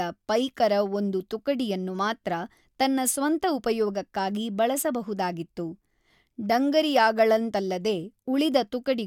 ಪೈಕರ ಒಂದು ತುಕಡಿಯನ್ನು ಮಾತ್ರ ತನ್ನ ಸ್ವಂತ ಉಪಯೋಗಕ್ಕಾಗಿ ಬಳಸಬಹುದಾಗಿತ್ತು -ಡಂಗರಿಯಾಗಳಂತಲ್ಲದೇ- ಉಳಿದ ತುಕಡಿಗಳು